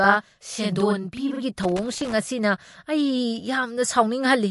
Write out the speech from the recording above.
ꯁꯦꯟꯗꯣꯟ ꯄꯤꯕꯒꯤ ꯊꯧꯑꯣꯡꯁꯤꯡ ꯑꯁꯤꯅ ꯑꯩ ꯌꯥꯝꯅ ꯁꯥꯎꯅꯤꯡꯍꯜꯂꯤ꯫